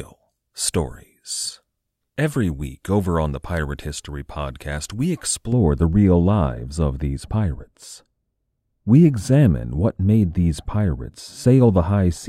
real stories? Every week over on the Pirate History Podcast, we explore the real lives of these pirates we examine what made these pirates sail the high